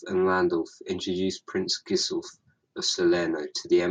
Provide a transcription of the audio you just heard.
and Landulf introduced Prince Gisulf of Salerno to the